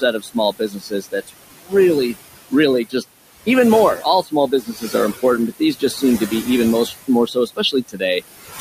of small businesses that's really, really just even more. All small businesses are important, but these just seem to be even most, more so, especially today.